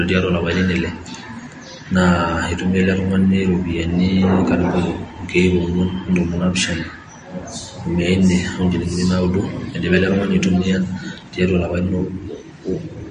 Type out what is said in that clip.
tiatua ilapaitin Ile naa eitumiya ele Tung'ani iropiyiani inkiek ong'uan engalifuni intomoni naapisha mia nne idipa ele Tung'ani aitumiya too